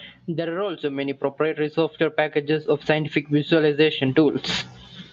There are also many proprietary software packages of scientific visualization tools.